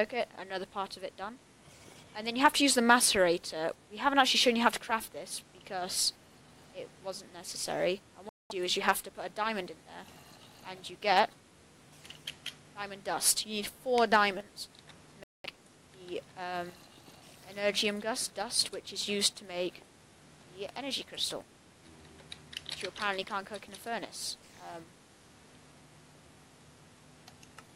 circuit, another part of it done. And then you have to use the macerator. We haven't actually shown you how to craft this because it wasn't necessary. And what do is you have to put a diamond in there and you get diamond dust. You need four diamonds to make the um, energium dust, dust, which is used to make the energy crystal, which you apparently can't cook in a furnace. Um,